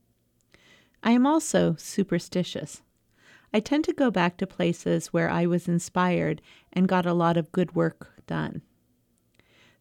I am also superstitious. I tend to go back to places where I was inspired and got a lot of good work done.